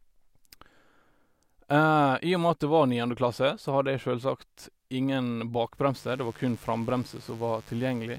I og med at det var niendeklasse, så hadde jeg sjølsagt ingen bakbremse, det var kun frambremse som var tilgjengelig.